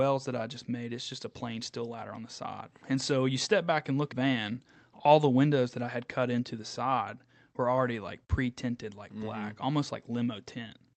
welds that I just made, it's just a plain steel ladder on the side. And so you step back and look van, all the windows that I had cut into the side were already like pre-tinted, like mm-hmm. black, mm-hmm. almost like limo tint.